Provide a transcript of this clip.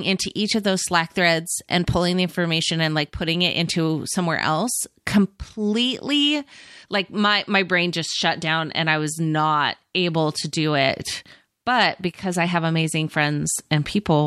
into each of those Slack threads and pulling the information and like putting it into somewhere else completely like my my brain just shut down and I was not able to do it but because I have amazing friends and people,